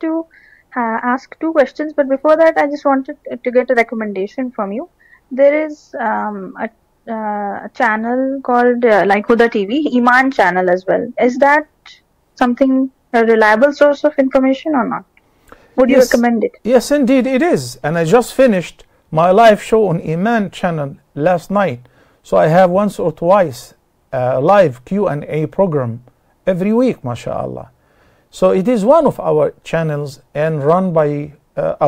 to uh, ask two questions, but before that, I just wanted to get a recommendation from you. There is um, a, uh, a, channel called uh, like Huda TV, Eman channel as well. Is that something a reliable source of information or not? Would yes. you recommend it? Yes, indeed, it is. And I just finished my live show on Eman channel last night, so I have once or twice a uh, live Q and A program every week, mashallah. So it is one of our channels and run by uh,